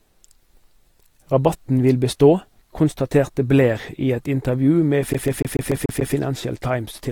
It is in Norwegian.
- Rabatten vil bestå, konstaterte Blair i et intervju med Financial Times